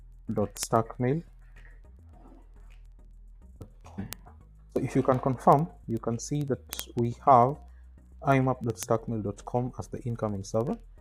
So if you can confirm, you can see that we have imap.stackmail.com as the incoming server